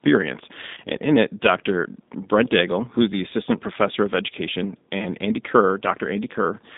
Experience. And in it, Dr. Brent Daigle, who's the Assistant Professor of Education, and Andy Kerr, Dr. Andy Kerr,